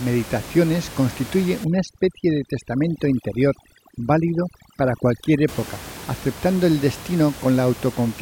Meditaciones constituye una especie de testamento interior válido para cualquier época, aceptando el destino con la autoconfianza